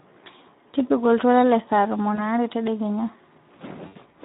tipika oltuala le saa tomon aare tedekenya